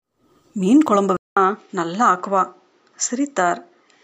மீன் குழம்பு வேணா நல்லா ஆக்குவா சிரித்தார்